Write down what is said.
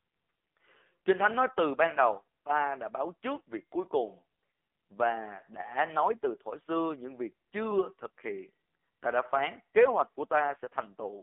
Kinh Thánh nói từ ban đầu ta đã báo trước việc cuối cùng và đã nói từ thổi xưa những việc chưa thực hiện. Ta đã phán kế hoạch của ta sẽ thành tựu